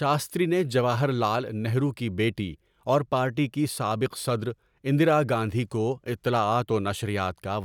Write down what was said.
شاستری نے جواہر لعل نہرو کی بیٹی اور پارٹی کی سابق صدر، اندرا گاندھی کو اطلاعات و نشریات کا